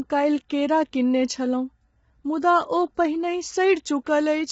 काल्हि केरा कीनने छलहुँ मुदा ओ पहिनही सड़ि चुकल अछि।